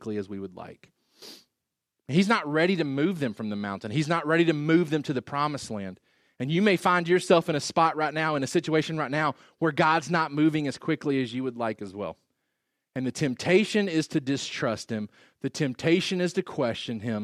as we would like. He's not ready to move them from the mountain, He's not ready to move them to the promised land. And you may find yourself in a spot right now, in a situation right now, where God's not moving as quickly as you would like as well. And the temptation is to distrust Him, the temptation is to question Him.